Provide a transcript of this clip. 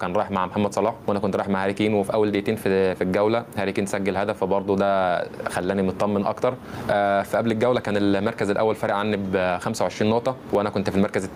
كان رايح مع محمد صلاح وانا كنت رايح مع هاري كين وفي اول دقيقتين في الجوله هاري كين سجل هدف فبرضو ده خلاني مطمن اكتر فقبل الجوله كان المركز الاول فارق عني ب 25 نقطه وانا كنت في المركز